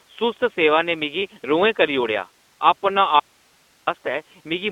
सुस्त सेवा ने मिगी रोहैं करी ओड़ेआ। अपना आस्तै मिगी